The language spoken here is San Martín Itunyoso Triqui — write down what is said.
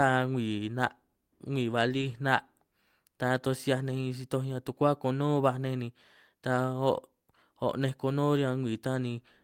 ngwii 'na' ngwii ba lij, 'na' ta toj si 'hiaj nej min si toj ñan tukua kono'ó baj nej, ni ta o' o' nej kono'ó riñan ngwii ta ni